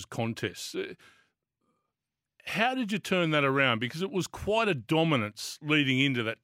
contests. Uh, how did you turn that around? Because it was quite a dominance leading into that